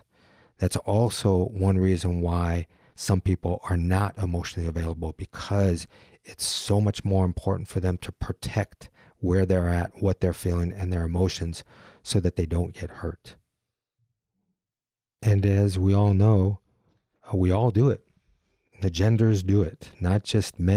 That's also one reason why some people are not emotionally available because it's so much more important for them to protect where they're at, what they're feeling, and their emotions so that they don't get hurt. And as we all know, uh, we all do it. The genders do it, not just